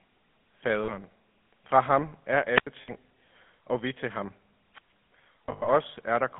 Faderen. Fra ham er alle ting, og vi til ham og for os er der